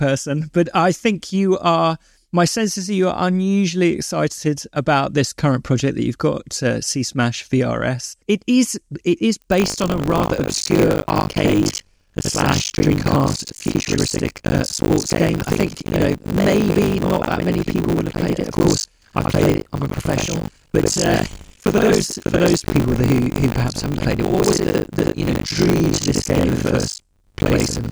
person. But I think you are my sense is that you are unusually excited about this current project that you've got, uh, C Smash VRS. It is it is based on a rather obscure arcade uh, slash Dreamcast futuristic uh, sports game. I think you know maybe not that many people will have played it. Of course, I've played it. I'm a professional, but uh, for those for those people who who perhaps haven't played it, what was it that that you know drew you to this game in the first place and